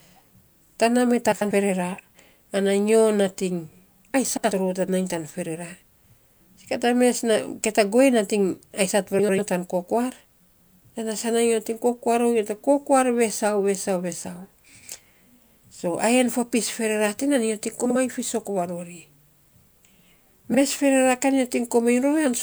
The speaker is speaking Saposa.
naa mee tan ferera, ana nyo nating asait rou tan nainy tan ferera. Sikia ta mes, sikia ta guei nating aisait varonyo tan nainy tan kokuar. Tana sa na nyo nating kokuar rou, nyo te kokuar vesau, vesau, vesau. So ayen fo pis ferera tinan nyo nating komainy fiisok varori. Mes ferera kan nyo nating komainy fiisok rou ya,